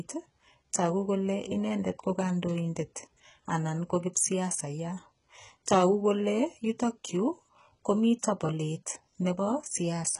ii, toku kole inendet ko kandoindet anan ko kipsiasaiya, toku kole yutokyu komito polet nebo siasa.